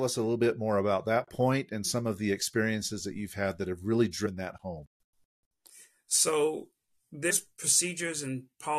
us a little bit more about that point and some of the experiences that you've had that have really driven that home? So, there's procedures and